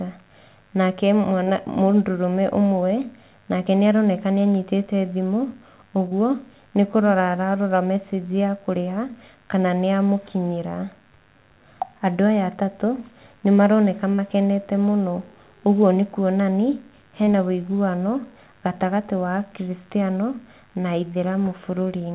Nake mũndũrũme ũmwe nake nĩaroneka nĩanyitĩte thimu. Ũguo, nĩ kũrora ararora mecenji ya kũrĩha kana nĩ yamũkinyĩra. Andũ aya atatũ nĩ maroneka makenete mũno. Ũguo nĩ kuonania hena ũiguano gatagatĩ wa akristiano na aitheramu bũrũrĩ-inĩ.